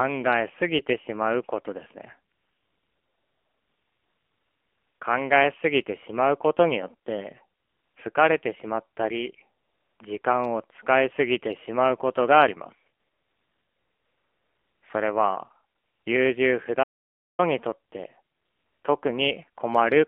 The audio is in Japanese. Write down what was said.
考えすぎてしまうことですね。考えすぎてしまうことによって、疲れてしまったり、時間を使いすぎてしまうことがあります。それは、優柔不断にとって、特に困る